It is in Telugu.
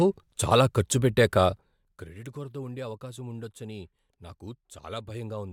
చాలా ఖర్చు పెట్టాక క్రెడిట్ కొరత ఉండే అవకాశం ఉండొచ్చని నాకు చాలా భయంగా